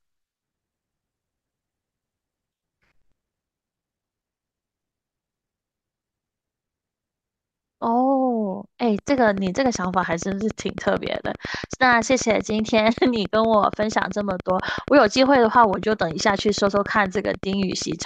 哦，哎，这个你这个想法还真是挺特别的。那谢谢今天 你跟我分享这么多，我有机会的话，我就等一下去搜搜看这个丁禹兮